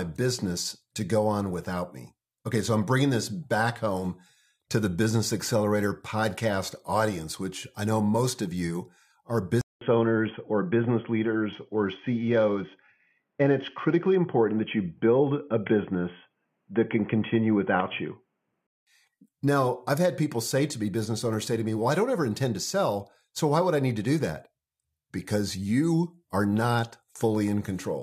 business to go on without me. Okay, so I'm bringing this back home to the Business Accelerator podcast audience, which I know most of you are business owners or business leaders or CEOs. And it's critically important that you build a business that can continue without you. Now, I've had people say to me, business owners say to me, Well, I don't ever intend to sell, so why would I need to do that? Because you are not fully in control.